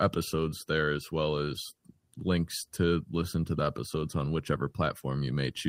episodes there, as well as links to listen to the episodes on whichever platform you may